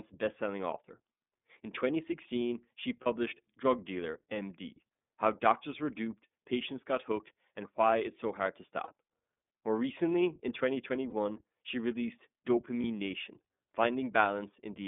bestselling author. In 2016, she published Drug Dealer, MD How Doctors Were Duped, Patients Got Hooked, and Why It's So Hard to Stop. More recently, in 2021, she released Dopamine Nation Finding Balance in the